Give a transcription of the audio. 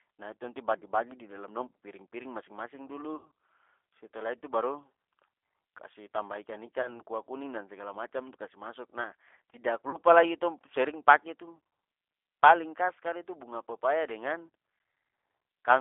Nah itu nanti bagi-bagi di dalam dong pu piring masing-masing dulu, setelah itu baru kasih tanbah ikan-ikan kuah kuning segala macm itu kasih masuk. Nah tidak lupa lagi tong sering pake tu, paling khas skali tu bunga pepaya dengan